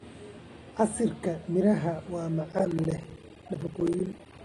Casiirka miraha waa macaan leh nafaqooyin.